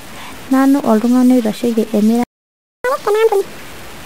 Nanu oltung'ani oitasheki emirare tena ampuni.